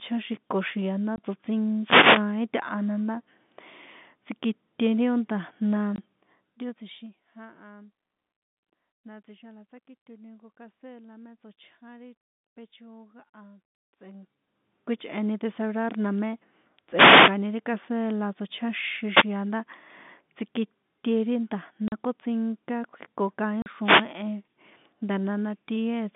tsochjáxinkoxiko xia ndá tsoṭsinká kaín taha na ndá tsikite ri ó nda̱jna ti ó tsjixijan a na tsjixijan na tsákitoni jnko cazuela mé tsochján ri pechuga a tsꞌe̱nk kjuíchꞌeni desebrar na mé tsꞌe̱nkani ri cazuela tsochjáxin xia ndá tsikite ri nda̱jna kótsinka kjuiko kaín xro̱én e nda̱jna jna tie